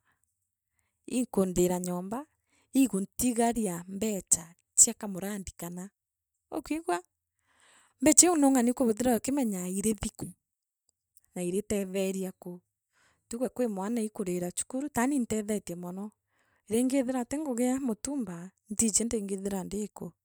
ikundiira nyomba iguntigaria mbecha cia kamurandi kana. Ukwiigua mbecha iu nuung’ani kwithirwa ukimenyaa irithi kaa naa iriiteetheria kuu tuge kwi mwana ikuurira cukuru taani iintethitie mono urigi ithirwa ti ngugi ya mutumba ntiji ndirgiithira ndiku,